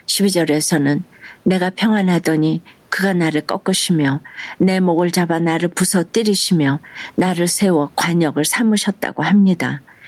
12절에서는 내가 평안하더니 그가 나를 꺾으시며 내 목을 잡아 나를 부서뜨리시며 나를 세워 관역을 삼으셨다고 합니다.